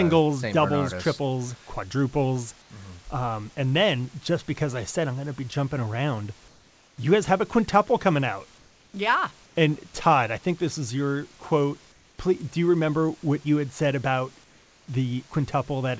singles, uh, doubles, Bernardus. triples, quadruples, mm-hmm. Um, and then just because I said I'm going to be jumping around, you guys have a quintuple coming out. Yeah. And Todd, I think this is your quote. Please, do you remember what you had said about the quintuple? That